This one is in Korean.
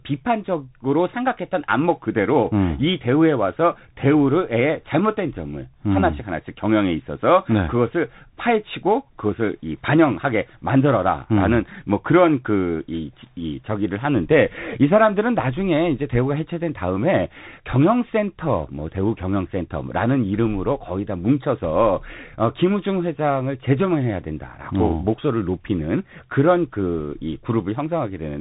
비판적으로 생각했던 안목 그대로 음. 이 대우에 와서 대우의 를 잘못된 점을 음. 하나씩 하나씩 경영에 있어서 네. 그것을 파헤치고 그것을 이 반영하게 만들어라라는 음. 뭐 그런 그이 이 저기를 하는데 이 사람들은 나중에 이제 대우가 해체된 다음에 경영센터 뭐 대우 경영센터라는 이름으로 거의 다 뭉쳐서 어, 김우중 회장 회장을재정명해야 된다라고 어. 목소를 리 높이는 그런 그 이 그룹을 형성하게 되는데